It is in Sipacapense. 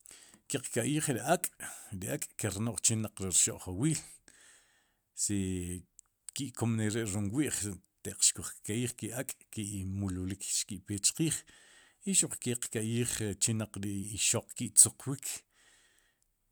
Ke'q kayij ri ak' ri ak'ker rno'j chinaq ri rxo'jwil si ki'kom neri'rom wi'j taq xkuj ka'yij ke ri ak' ki'mulilik xki'pe chqiij i xuq kee ki'qka'yij chinaq ri ixoq ki'tzuqwiik